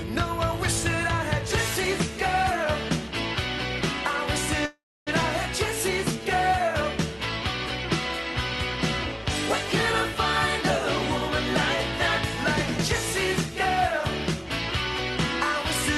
know